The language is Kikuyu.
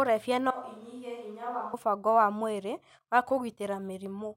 kũrebia no ĩnyihie hinya wa mũbango wa mwĩrĩ wa kũgitĩra mĩrimũ,